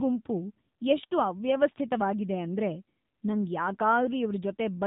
ಗುಂಪು ಎಷ್ಟ್ ಅವ್ಯವಸ್ಥಿತ್ವಾಗಿದೆ ಅಂದ್ರೆ ನಂಗ್‌ ಯಾಕಾದ್ರೂ ಇವ್ರ್‌ ಜೊತೆ